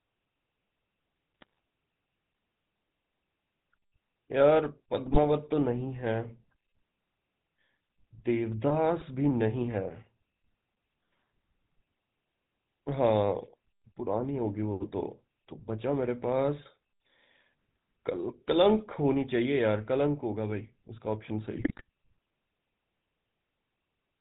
यार पद्मावत तो नहीं है देवदास भी नहीं है हाँ पुरानी होगी वो तो तो बचा मेरे पास कल कलंक होनी चाहिए यार कलंक होगा भाई उसका ऑप्शन सही